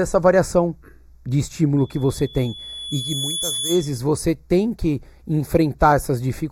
dessa variação de estímulo que você tem. E que muitas vezes você tem que enfrentar essas